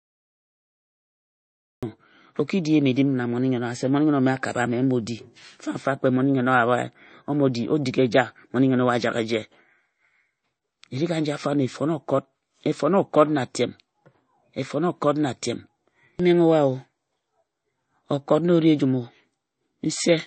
amo o ki di eyim-edim na mmon-i-nnyen owa se mmon-i-nnyen owa a ka bha mme m bo di. Fafa kpe mmon-i-nnyen owa na a bhae o dik eja mmon-i-nnyen owa a jak eje. Erik aji afo ano e fone okot e fone okkot na atem e menghe wa o okot na ori ejum o-Nse